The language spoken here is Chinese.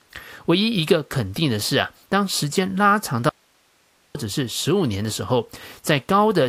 唯一一个肯定的是啊，当时间拉长到者是十五年的时候，在高的